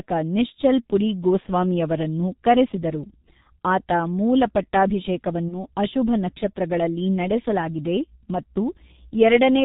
ನಿಶ್ಚಲ್ ಪುರಿ ಗೋಸ್ವಾಮಿಯವರನ್ನು ಕರೆಸಿದರು, ಆತ ಮೂಲ ಪಟ್ಟಾಭಿಷೇಕವನ್ನು ಅಶುಭ ನಕ್ಷತ್ರಗಳಲ್ಲಿ ನಡೆಸಲಾಗಿದೆ ಮತ್ತು ಎರಡನೇ